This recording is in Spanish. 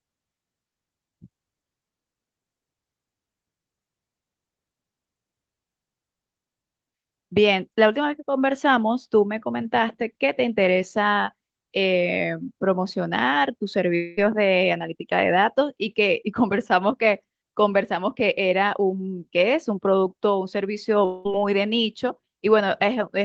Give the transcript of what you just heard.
Bien, la última vez que conversamos, tú me comentaste que te interesa eh, promocionar tus servicios de analítica de datos y que y conversamos que conversamos que era un que es un producto, un servicio muy de nicho y bueno, es, es